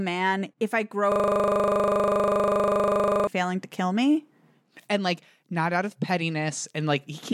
man if I grow failing to kill me. And like not out of pettiness and like he